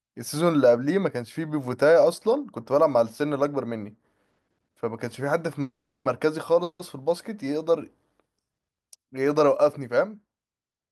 السيزون اللي قبليه ما كانش فيه بيفوتاي اصلا كنت بلعب مع السن الاكبر مني فما كانش في حد في مركزي خالص في الباسكت يقدر يقدر يوقفني فاهم